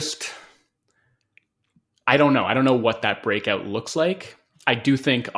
just, I don't know. I don't know what that breakout looks like I do think,